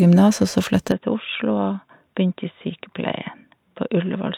gymnas, og så flytta jeg til Oslo og begynte i sykepleien på Ullevål